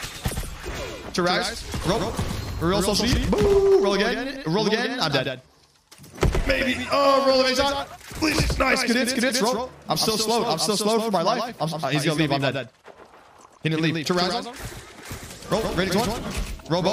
Cook. rise. Roll. Roll social heat. Boo. Roll again. Roll again. I'm dead. Maybe. Oh, roll the base shot. Please. Nice. Good hits. Good hits. Roll. I'm still slowed. I'm still slowed for my life. I'm, uh, he's going to leave. I'm dead. He didn't leave. rise on Roll. Ready to one. Roll